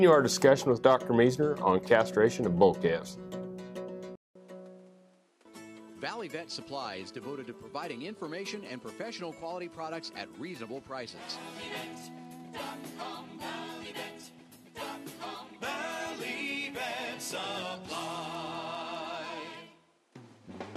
our discussion with Dr. Miesner on castration of bull calves. Valley Vet Supply is devoted to providing information and professional quality products at reasonable prices.